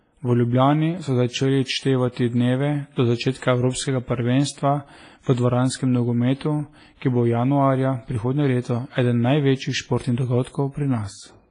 V Ljubljani so začeli odštevati dneve do začetka evropskega prvenstva v dvoranskem nogometu, ki bo januarja prihodnje leto eden največjih športnih dogodkov pri nas.